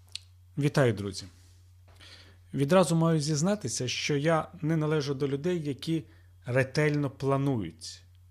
Вітаю, друзі! Відразу маю зізнатися, що я не належу до людей, які ретельно планують